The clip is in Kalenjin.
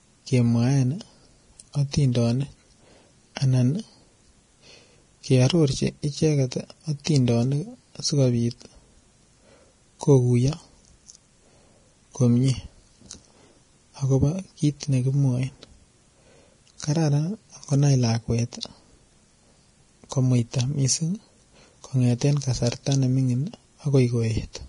kemwaen otindonik anan keororchin icheket otindonik sikobit kokkuyo komie akobo kit nekimwoe kararan ingonai lakwet komuita missing' kongeten kasarta nemingin akoi koet.